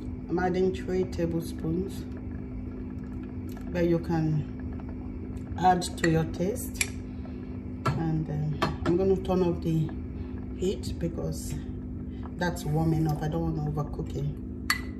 I'm adding three tablespoons, but you can add to your taste. And uh, I'm going to turn off the heat because that's warming up. I don't want to overcook it.